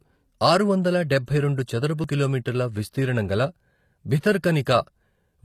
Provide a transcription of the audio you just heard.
ఆరు వందల డబ్బై రెండు చదరపు కిలోమీటర్ల విస్తీర్ణంగల భితర్కనికా